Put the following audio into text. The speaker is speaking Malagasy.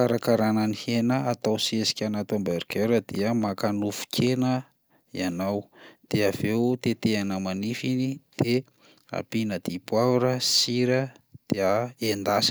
fikarakarana ny hena atao sesika anaty hamburgers dia: maka nofon-kena ianao, de avy eo tetehana manify iny de ampiana dipoavra sy sira dia endasina